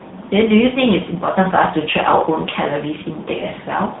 then do you think it's important for us to check our own calories intake as well